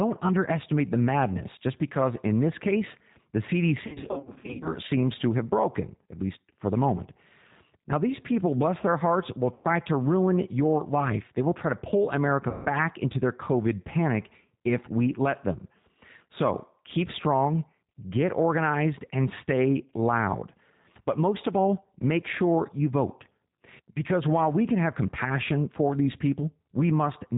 don't underestimate the madness just because, in this case, the CDC's own fever seems to have broken, at least for the moment. Now, these people, bless their hearts, will try to ruin your life. They will try to pull America back into their COVID panic if we let them. So keep strong, get organized, and stay loud. But most of all, make sure you vote. Because while we can have compassion for these people, we must